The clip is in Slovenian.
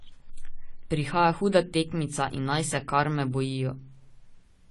Prihaja huda tekmica in naj se kar me bojijo.